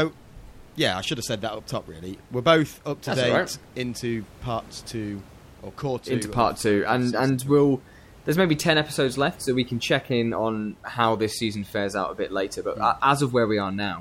yeah, I should have said that up top. Really, we're both up to That's date right. into parts two or core two into part two, and and we'll there's maybe 10 episodes left so we can check in on how this season fares out a bit later but mm. as of where we are now